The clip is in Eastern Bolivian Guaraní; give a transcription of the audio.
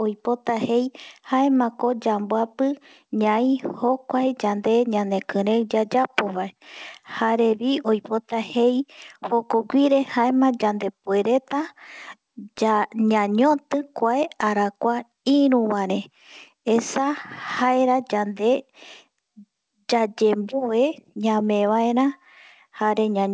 oipota jei jaemako yamboapi ñai jokuae yande ñanekirei yayapovae jarevi oipota jei jokoguire jaema yande puereta ya ñañoti kuae arakua iru vara, esa jaera yande yayemboe ñame vaera jare